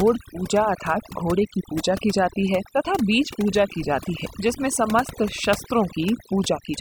पूजा अर्थात घोड़े की पूजा की जाती है तथा बीज पूजा की जाती है जिसमें समस्त शस्त्रों की पूजा की